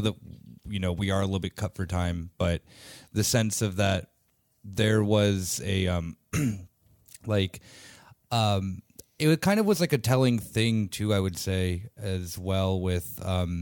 that you know we are a little bit cut for time, but the sense of that there was a um like um it kind of was like a telling thing too. I would say as well with um